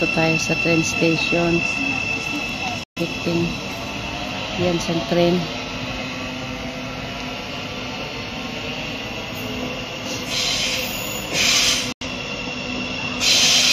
tayo sa train station. Waiting. Yan sa train.